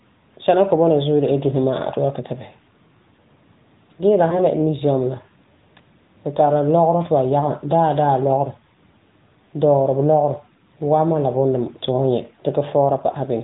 Sɛla n kɔ'ɔm bɔna zuu de la dusi ma'a ti fu wan bisɛ. Gee la dɛna museum la, tu tari lɔgerɔ ti ba yagum. Daadaa lɔgerɔ, dɔɔrɔ lɔgerɔ, wama la bunduma ti fu wan nyɛ dikɛ fɔɔra pa'asɛ bini.